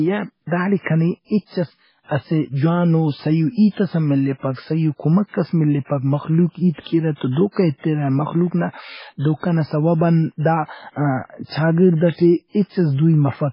یا داڑے کنے ہچس اسہ جوانو صحیحیئو ہیت ہم ملپک، صحیحیئو کمک ملپک۔ مخلوق ہیت کیرہ تو دھوکہ ایترہ۔ مخوق نا دھوکہ نا سوب ان دا چاگڑد ئٹے ہچس دوئی مفکک۔